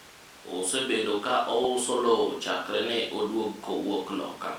osebedo ka ouso lowo chakre ne odwog ka owuok Loka